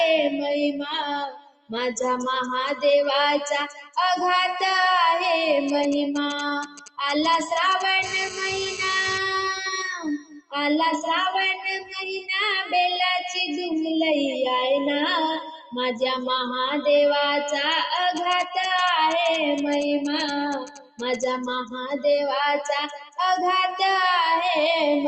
महिमा माझ्या महादेवाचा अघात आहे महिमा आला श्रावण महिना आला श्रावण महिना बेलाची झुमलई आहे ना माझ्या महादेवाचा अघात आहे महिमा माझ्या महादेवाचा अघात आहे